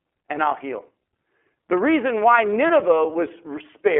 and I'll heal. The reason why Nineveh was spared